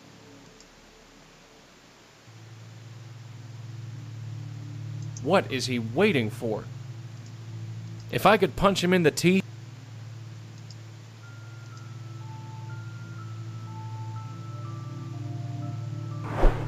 What is he waiting for? If I could punch him in the teeth...